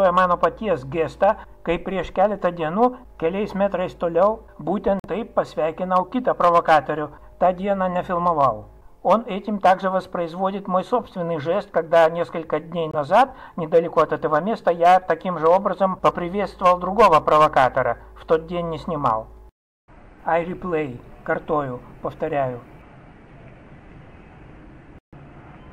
mano paties gestą, kai prieš keletą dienų keliais metrais toliau būtent taip pasveikinau kitą provokatorių. Tą dieną nefilmovau. Он этим также воспроизводит мой собственный жест, когда несколько дней назад, недалеко от этого места, я таким же образом поприветствовал другого провокатора. В тот день не снимал. I replay, картою, повторяю.